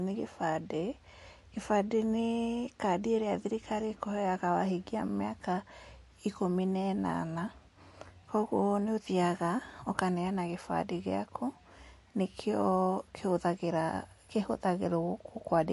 nĩ gĩbandĩ, gĩbandĩ ni kandĩ ĩrĩa thirikari ĩkũheaga wahingia mĩaka ĩkũmi na ĩnana, kũguo nĩ ũthiaga ũkaneana gĩbandĩ gĩaku nĩ kĩo kĩhũthagĩrwo